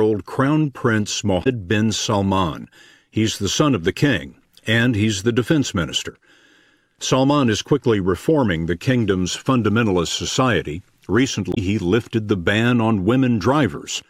old Crown Prince Mohammed bin Salman. He's the son of the king, and he's the defense minister. Salman is quickly reforming the kingdom's fundamentalist society. Recently, he lifted the ban on women drivers.